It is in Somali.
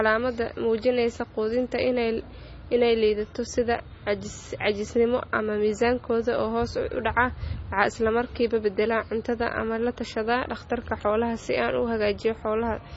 calamad mujineysa qudhintodha iney lidhato sidha cajisnima ama mizankodha oo hos udaca waxa islamrkiba badala ama latashadha daqtarka xolaha, sidha uwanajiyo xolaha,